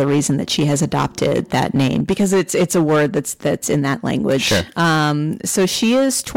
the reason that she has adopted that name because it's it's a word that's that's in that language. Sure. Um, so she is